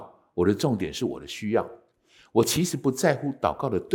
我的重点是我的需要。我其实不在乎祷告的对